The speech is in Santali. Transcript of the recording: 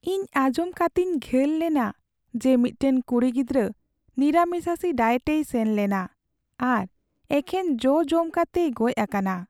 ᱤᱧ ᱟᱸᱡᱚᱢ ᱠᱟᱛᱤᱧ ᱜᱟᱹᱞ ᱞᱮᱱᱟ ᱡᱮ ᱢᱤᱫᱴᱟᱝ ᱠᱩᱲᱤ ᱜᱤᱫᱽᱨᱟᱹ ᱱᱤᱨᱟᱢᱤᱥᱟᱥᱤ ᱰᱟᱭᱮᱴᱮᱭ ᱥᱮᱱ ᱞᱮᱱᱟ ᱟᱨ ᱮᱠᱷᱮᱱ ᱡᱚ ᱡᱚᱢ ᱠᱟᱛᱮᱭ ᱜᱚᱡ ᱟᱠᱟᱱᱟ ᱾